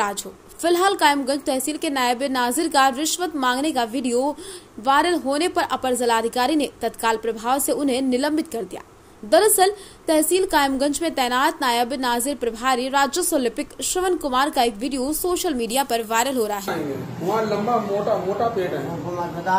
राज हो फिलहाल कायमगंज तहसील के नायब नाजिर का रिश्वत मांगने का वीडियो वायरल होने पर अपर जिलाधिकारी ने तत्काल प्रभाव से उन्हें निलंबित कर दिया दरअसल तहसील कायमगंज में तैनात नायब नाजिर प्रभारी राजस्व लिपिक श्रवण कुमार का एक वीडियो सोशल मीडिया पर वायरल हो रहा है वहाँ लंबा मोटा मोटा पेट है चार